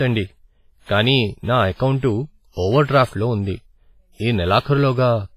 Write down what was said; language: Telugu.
కానీ నా ఎకౌంటు ఓవర్డ్రాఫ్ట్లో ఉంది, ఈ నెలాఖరులోగా